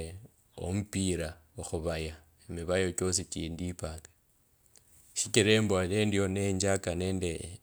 omupira khuvaya. Mivayo chosi chindipa shichira embole endio, nenjaka nende